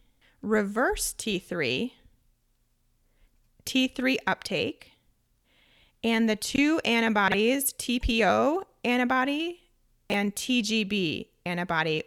reverse T3, T3 uptake, and the two antibodies, TPO antibody and TGB antibody